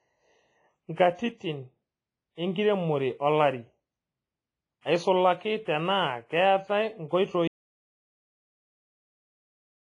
Nkatitin enkiremore olari, aisulaki tenaa keetae nkoitoi